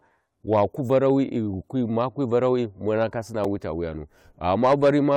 waku Varawi’i wu ndaka Sinna wi ta wuyanu ghi